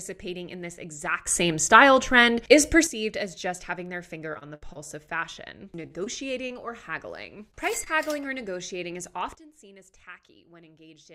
participating in this exact same style trend is perceived as just having their finger on the pulse of fashion. Negotiating or haggling. Price haggling or negotiating is often seen as tacky when engaged in by